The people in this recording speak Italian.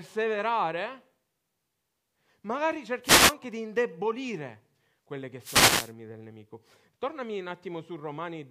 perseverare, magari cerchiamo anche di indebolire quelle che sono le armi del nemico. Tornami un attimo su Romani